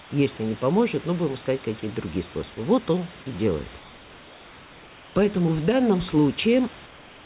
если не поможет, ну, будем искать какие-то другие способы. Вот он и делает. Поэтому в данном случае